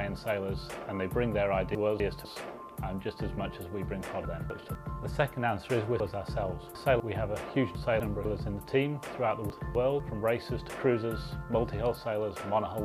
high-end sailors, and they bring their ideas to us and just as much as we bring products to them. The second answer is we're sailors ourselves. We have a huge number of sailors in the team throughout the world, from racers to cruisers, multi-hull sailors, monohull